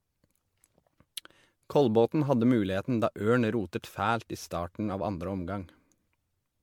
Kolbotn hadde muligheten da Ørn rotet fælt i starten av 2. omgang.